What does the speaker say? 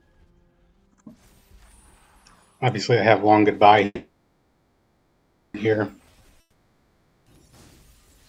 Obviously, I have long goodbye here.